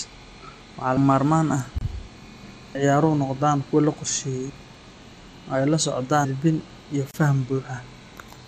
waxaa maarmaan ah ciyaaruhu noqdaan kuwo la qorsheeyay oo ay la socdaan edbin iyo faham buuxa.